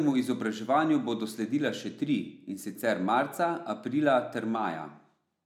izobraževanju bodo sledila še tri, in sicer marca, aprila ter maja.